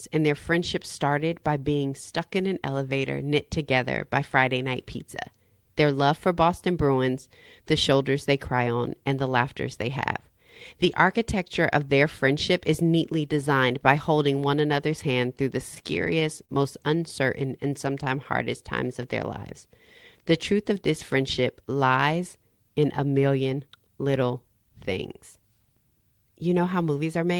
and their friendship started by being stuck in an elevator knit together by Friday Night Pizza. Their love for Boston Bruins, the shoulders they cry on, and the laughters they have. The architecture of their friendship is neatly designed by holding one another's hand through the scariest, most uncertain, and sometimes hardest times of their lives. The truth of this friendship lies in a million little things. You know how movies are